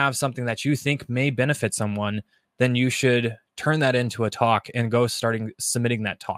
something that you think may benefit someone then you should turn that into a talk and go starting submitting that talk